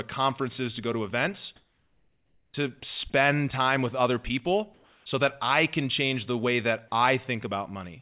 conferences, to go to events, to spend time with other people so that I can change the way that I think about money.